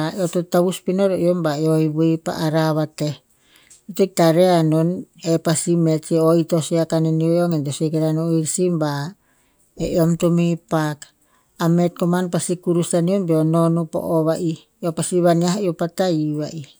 Eo to tavus pino ro oem ba, eo e weh pa arah vateh. To ikta reh anon anon eh pasi met si, o ito sue a kananeo. Eo gen to sue kana oer si ba, e eom to me pak a met koman pasi kurus aneo beo nonoh po a va'i. Eo pasi vaneah eo pa tahi va'i.